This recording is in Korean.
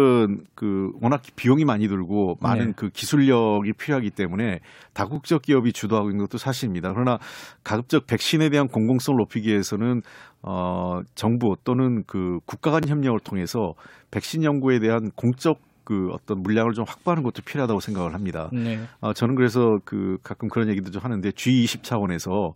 사실은 그 워낙 비용이 많이 들고 많은 네. 그 기술력이 필요하기 때문에 다국적 기업이 주도하고 있는 것도 사실입니다. 그러나 가급적 백신에 대한 공공성을 높이기 위해서는 어 정부 또는 그 국가 간 협력을 통해서 백신 연구에 대한 공적 그 어떤 물량을 좀 확보하는 것도 필요하다고 생각을 합니다. 네. 어, 저는 그래서 그 가끔 그런 얘기도 좀 하는데 G20 차원에서